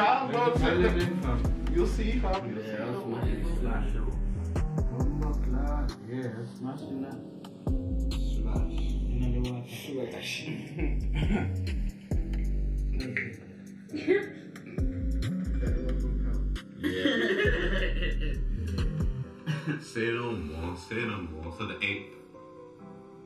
round, bro. You'll see, fam. You'll yeah, see. I'll smash it, smash it. Oh my god. Yeah, smashing that. Smash. Another one. Smash. that Yeah. say no more, say no more. So the ape